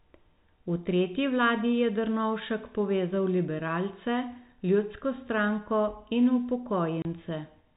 V tretji vladi je Drnovšek povezal liberalce, ljudsko stranko in upokojence.